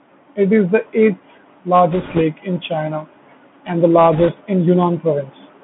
It is the eighth largest lake in China and the largest in Yunnan Province.